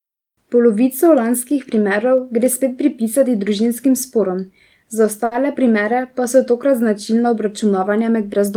Polovico lanskih primerov gre spet pripisati družinskim sporom, za ostale primere pa so tokrat značilna obračunavanja med